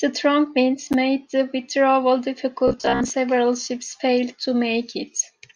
Strong winds made the withdrawal difficult and several ships failed to make it.